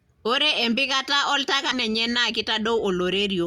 ore empikata oltaka enye na kitadou oloirerio.